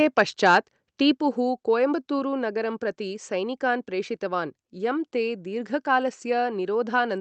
पश्चात्, टीपुः कोयम्बत्तूरु नगरं प्रति सैनिकान् प्रेषितवान्, यं ते दीर्घकालस्य निरोधानन्तरं